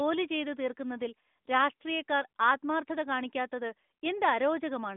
ജോലി ചെയ്തു തീർക്കുന്നതിൽ രാഷ്ട്രീയക്കാർ ആത്മാർഥത കാണിക്കാത്തത് എന്ത് അരോചകമാണ്.